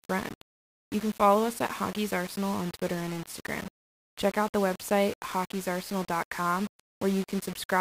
friend. You can follow us at Hockey's Arsenal on Twitter and Instagram. Check out the website, hockeysarsenal.com, where you can subscribe